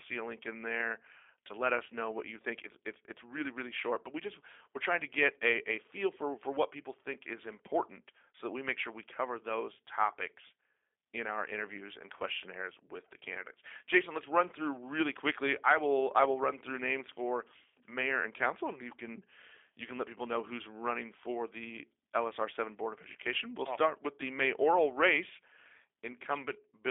see a link in there to let us know what you think. It's it's, it's really really short, but we just we're trying to get a, a feel for for what people think is important so that we make sure we cover those topics in our interviews and questionnaires with the candidates. Jason, let's run through really quickly. I will I will run through names for mayor and council, and you can you can let people know who's running for the LSR seven Board of Education. We'll awesome. start with the mayoral race. Incumbent